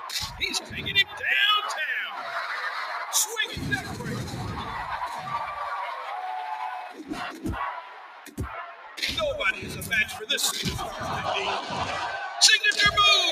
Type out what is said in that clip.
taking him downtown. Swing Swinging break. Nobody is a match for this.